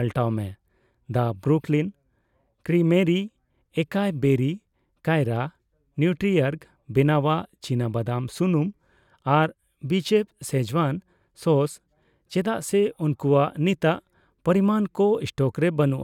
ᱯᱟᱞᱴᱟᱣ ᱢᱮ ᱫᱟ ᱵᱨᱩᱠᱞᱤᱱ ᱠᱨᱤᱢᱮᱨᱤ ᱮᱠᱟᱭ ᱵᱮᱨᱤ ᱠᱟᱭᱨᱟ, ᱱᱤᱣᱴᱨᱤᱚᱨᱜ ᱵᱮᱱᱟᱣᱟᱜ ᱪᱤᱱᱟᱵᱟᱫᱟᱢ ᱥᱩᱱᱩᱢ ᱟᱨ ᱵᱤᱪᱮᱯᱷ ᱥᱮᱡᱣᱟᱱ ᱥᱚᱥ ᱪᱮᱫᱟᱜ ᱥᱮ ᱩᱝᱠᱩᱣᱟᱜ ᱱᱤᱛᱟᱜ ᱯᱚᱨᱤᱢᱟᱱ ᱠᱚ ᱮᱥᱴᱚᱠ ᱨᱮ ᱵᱟᱹᱱᱩᱜᱼᱟ